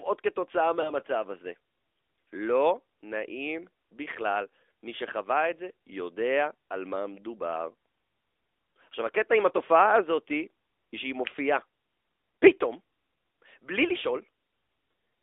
נובעות כתוצאה מהמצב הזה. לא נעים בכלל. מי שחווה את זה יודע על מה מדובר. עכשיו, הקטע עם התופעה הזאת היא שהיא מופיעה פתאום, בלי לשאול,